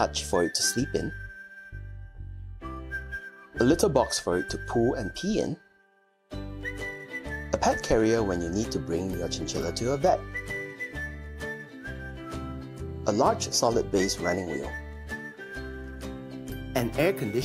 hutch for you to sleep in a little box for it to poo and pee in, a pet carrier when you need to bring your chinchilla to a vet, a large solid base running wheel, and air conditioning.